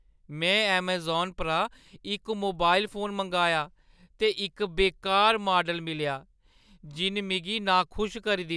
में अमेज़ान परा इक मोबाइल फोन मंगाया ते इक बेकार माडल मिलेआ जिन मिगी नाखुश करी